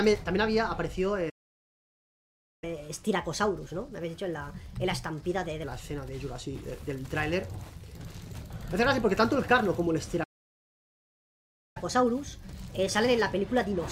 también, había aparecido Estiracosaurus, eh, ¿no? Me habéis dicho en la, estampida de, la escena de Jurassic, eh, del tráiler. Me hace porque tanto el Carno como el estiracosaurus eh, salen en la película